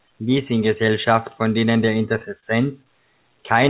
Leasinggesellschaft, von denen der Interessent keine